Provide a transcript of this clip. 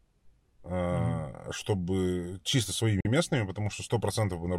Mm-hmm. Чтобы чисто своими местными, потому что 100% бы народ